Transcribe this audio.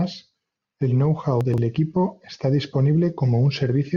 el know how del equipo está disponible como un servicio